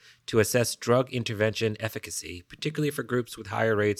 to assess drug intervention efficacy, particularly for groups with higher rates